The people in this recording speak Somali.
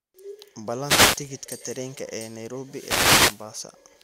ballanta tikidhka tareenka ee Nairobi ilaa mombasa